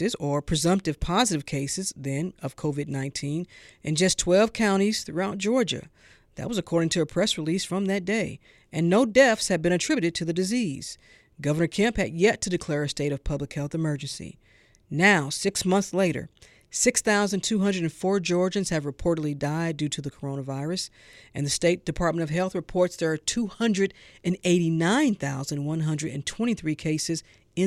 or presumptive positive cases then of COVID 19 in just 12 counties throughout Georgia. That was according to a press release from that day, and no deaths had been attributed to the disease. Governor Kemp had yet to declare a state of public health emergency. Now, six months later, 6,204 Georgians have reportedly died due to the coronavirus, and the State Department of Health reports there are 289,123 cases in